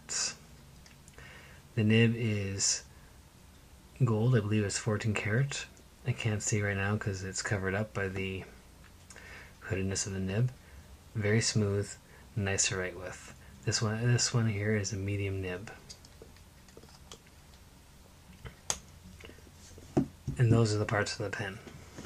The nib is gold, I believe it's 14 karat. I can't see right now because it's covered up by the hoodedness of the nib. Very smooth, nice to write with. This one, this one here is a medium nib. And those are the parts of the pen.